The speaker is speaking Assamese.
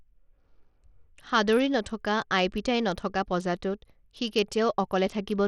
সাদৰী নথকা আই পিতাই নথকা পঁজাটোত সি কেতিয়াও অকলে থাকিব